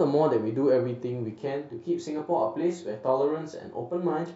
the more that we do everything we can to keep Singapore a place where tolerance and open minds